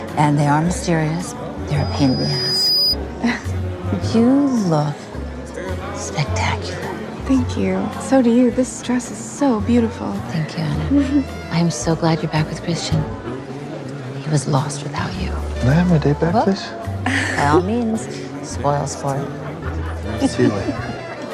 and they are mysterious. They're a pain in the ass. you look spectacular. Thank you. So do you. This dress is so beautiful. Thank you, Ana. I'm so glad you're back with Christian. He was lost without you. Can I have my date back, well, please? By all means, spoil sport. See you later.